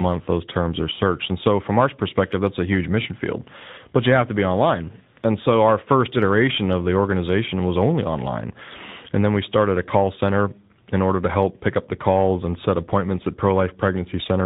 month, those terms are searched. And so, from our perspective, that's a huge mission field. But you have to be online. And so, our first iteration of the organization was only online. And then we started a call center in order to help pick up the calls and set appointments at pro life pregnancy centers